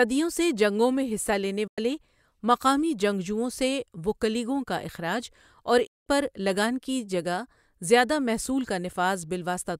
صدیوں سے جنگوں میں حصہ لینے والے مقامی جنگجوؤں سے ووکّلیگوں کا اخراج اور پر لگان کی جگہ زیادہ محصول کا نفاذ بالواسطہ